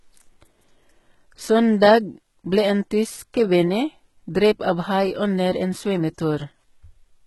Søndag ble en tysk kvinne drept av hai under en svømmetur.